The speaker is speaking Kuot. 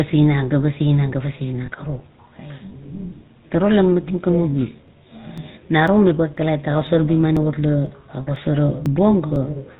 pasing nang ga pasin nang, karuk. Turuo lamating kan ubi, narung meba agosar bung mani la agosor bung ga